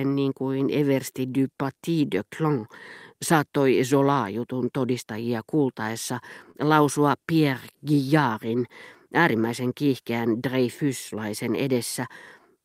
niin kuin Eversti du Paty de Clon saattoi Zola-jutun todistajia kuultaessa lausua Pierre Guillardin äärimmäisen kiihkeän Dreyfuslaisen edessä